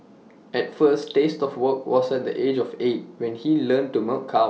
his first taste of work was at the age of eight when he learned to milk